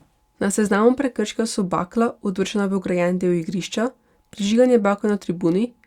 Na seznamu prekrškov so bakla, odvržena v ograjeni del igrišča, prižiganje bakel na tribuni,